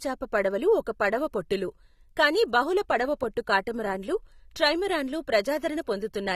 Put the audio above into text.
తెరచాప పడవలు ఒక్క పడవ పొట్టులు, కానీ బహుళ పడవ పొట్టు కాటమరాన్లు, ట్రైమరాన్లు ప్రజాదరణ పొందుతున్నాయి.